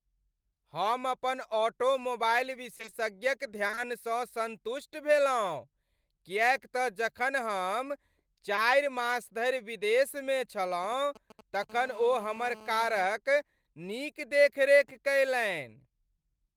हम अपन ऑटोमोबाइल विशेषज्ञक ध्यानसँ सन्तुष्ट भेलहुँ किएक तँ जखन हम चारि मास धरि विदेशमे छलहुँ तखन ओ हमर कारक नीक देखरेख कयलनि।